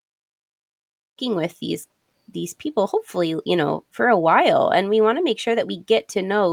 we are going to be working with these these people hopefully you know for a while and we want to make sure that we get to know